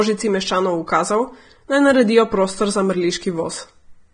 množici meščanov ukazal, naj naredijo prostor za mrliški voz.